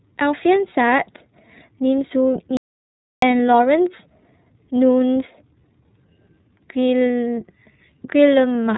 Alfian Sa'at Lim Soo and Laurence Nunns Guillemard